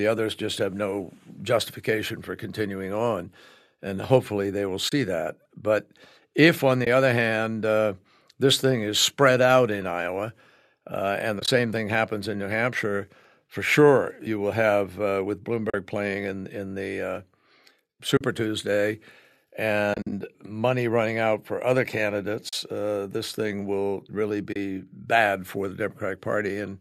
the others just have no justification for continuing on. And hopefully they will see that. But if, on the other hand, uh, this thing is spread out in Iowa, uh, and the same thing happens in New Hampshire. For sure, you will have uh, with Bloomberg playing in in the uh, Super Tuesday, and money running out for other candidates. Uh, this thing will really be bad for the Democratic Party and.